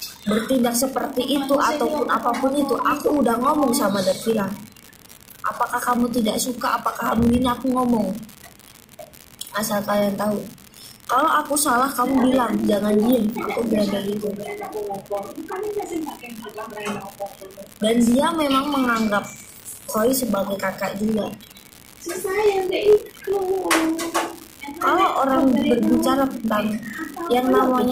bertindak seperti itu ataupun apapun itu, aku udah ngomong sama Daksila apakah kamu tidak suka apakah kamu ini aku ngomong asal kalian tahu kalau aku salah kamu bilang jangan diam aku bilang kayak gitu dan dia memang menganggap Koi sebagai kakak juga kalau orang berbicara tentang yang namanya